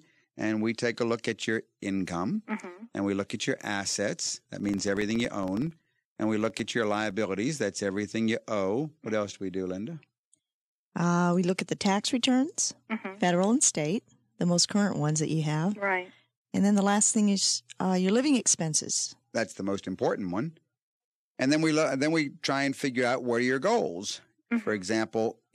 and we take a look at your income, mm-hmm. and we look at your assets. That means everything you own, and we look at your liabilities. That's everything you owe. What mm-hmm. else do we do, Linda? Uh, we look at the tax returns, mm-hmm. federal and state, the most current ones that you have. Right. And then the last thing is uh, your living expenses. That's the most important one. And then we lo- then we try and figure out what are your goals. Mm-hmm. For example,